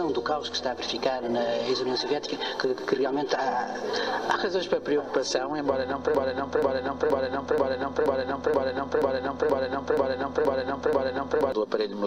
do caos que está a verificar na ex-União Soviética, que, que realmente há... há... razões para preocupação, embora não para do aparelho